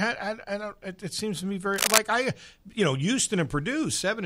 I, I, I it seems to me very like I, you know, Houston and Purdue seven